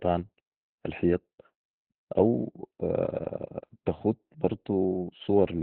الحيط او تخت صور